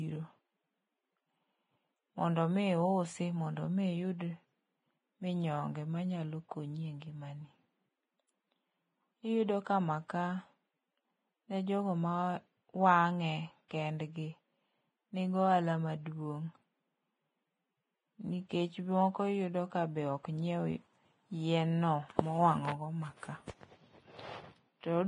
chiro, mondo omiusi mondo omi iyud minyonge manyalo konyi e ngimani. Iyudo ka maka, ne jogo mawang'e kendgi, nigi ohala maduong' nikech moko iyudo ka be ok nyiew yienno mowang'ogo maka, to